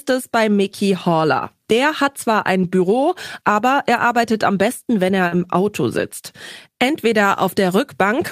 es bei Mickey Haller. Der hat zwar ein Büro, aber er arbeitet am besten, wenn er im Auto sitzt. Entweder auf der Rückbank